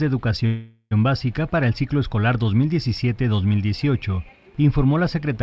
de educación básica para el ciclo escolar 2017-2018, informó la Secretaría